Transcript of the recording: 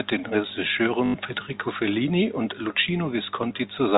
den Regisseuren Federico Fellini und Luchino Visconti zusammen.